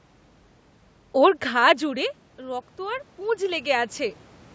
ওর ঘা জুড়ে রক্ত আর পুঁজ লেগে আছে।